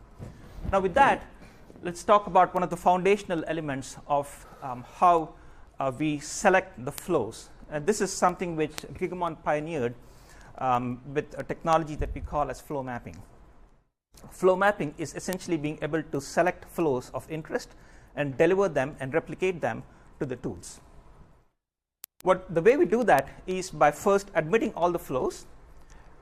Now with that let us talk about one of the foundational elements of um, how uh, we select the flows and uh, this is something which Gigamon pioneered um, with a technology that we call as flow mapping. Flow mapping is essentially being able to select flows of interest and deliver them and replicate them to the tools. What the way we do that is by first admitting all the flows